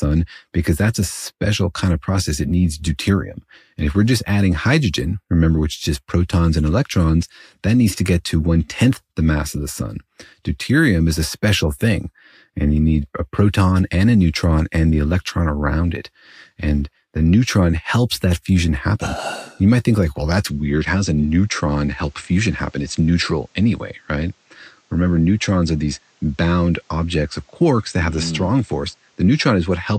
sun, because that's a special kind of process. It needs deuterium, and if we're just adding hydrogen, remember which is just protons and electrons, that needs to get to one tenth the mass of the sun. Deuterium is a special thing and you need a proton and a neutron and the electron around it. And the neutron helps that fusion happen. You might think like, well, that's weird. How does a neutron help fusion happen? It's neutral anyway, right? Remember, neutrons are these bound objects of quarks that have the mm. strong force. The neutron is what helps